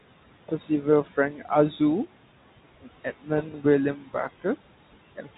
Percival Frank Aroozoo Edmund William Barker and